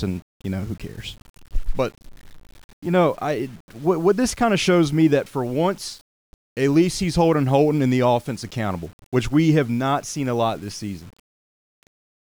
You know, who cares? But, you know, I what, what this kind of shows me that for once, at least he's holding Holton and the offense accountable, which we have not seen a lot this season.